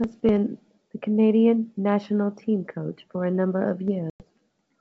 has been the Canadian National Team coach for a number of years.